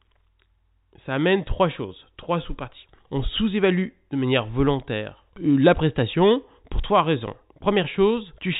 Ça amène trois choses, trois sous-parties. On sous-évalue de manière volontaire la prestation pour trois raisons. Première chose, tu